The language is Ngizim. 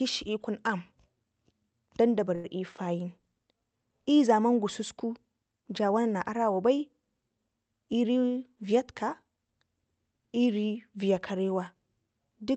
dakpikshi i'kun aam dauda bar i'fayin i'zaman gusuku ja wanna na arawa bai i'ri viyyadtikka iri viyya karewa bai dik